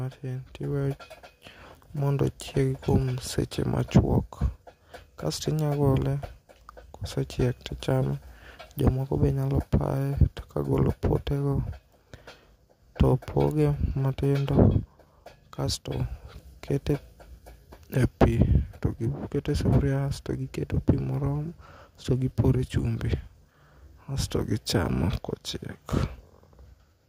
matin tiweyo mondo ochieg kuom seche machuok kastinyagole kosechiek tichame .Jomoko be nyalo paye to kagolo potego topoge matindo kasto kete e pii to gikete sufria kasto giketo pii moro kasto gipore chumbi kasto gichamo kochiek.